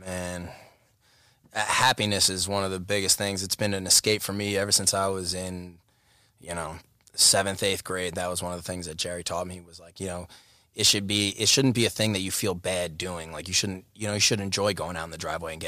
Man, happiness is one of the biggest things. It's been an escape for me ever since I was in, you know, seventh, eighth grade. That was one of the things that Jerry taught me was like, you know, it should be it shouldn't be a thing that you feel bad doing. Like you shouldn't you know you should enjoy going out in the driveway and